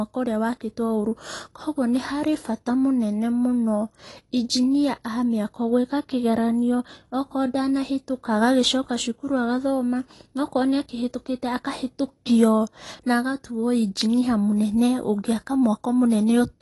mwako ũrĩa wakitwo ũũru. Koguo nĩ harĩ bata mũnene mũno injinia a mĩako gũĩka kĩgeranio, okorwo ndanahĩtũka, agagĩcoka cukuru agathoma. Okorwo nĩ ahĩtũkĩte agakĩhĩtũkio, na agatuo injinia mũnene ũngĩaka mwako mũnene